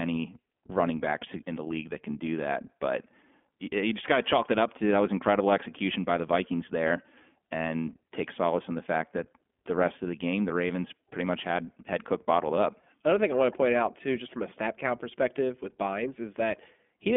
many running backs in the league that can do that, but you just got to chalk that up to that was incredible execution by the Vikings there, and take solace in the fact that the rest of the game the Ravens pretty much had had Cook bottled up. Another thing I want to point out too, just from a snap count perspective with Bynes, is that he